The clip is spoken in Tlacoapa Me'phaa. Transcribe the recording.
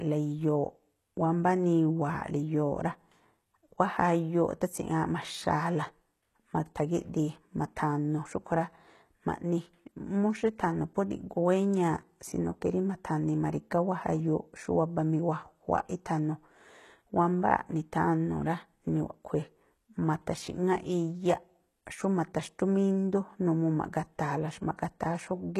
iyooꞌ, wámbá niwa̱a̱ꞌla iyooꞌ rá, wáa̱ jayuuꞌ ítha̱tsi̱ŋááꞌ ma̱xaa̱la, ma̱tha̱gíꞌdi̱i ma̱tha̱nu̱ xúꞌkhui̱ rá. Ma̱ꞌni, múú xítha̱nu̱ phú niꞌgu wéñaaꞌ, sino ke rí mi̱tha̱ni̱ ma̱ri̱gá wáa̱ wayuuꞌ xú wabaꞌ miwajuaꞌ ítha̱nu̱. Wámbáa̱ꞌ nithanu̱ rá, a̱ꞌkhui̱ ma̱tha̱xi̱ꞌŋáꞌ iyaꞌ, xú ma̱tha̱xtúmíndú, numuu ma̱ꞌgata̱a̱la, ma̱gataa xógíꞌ